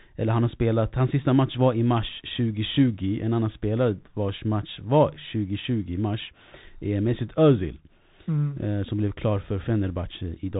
eller han har spelat, hans sista match var i mars 2020 En annan spelare vars match var 2020 i mars är Mesut Özil mm. eh, Som blev klar för Fenerbahce i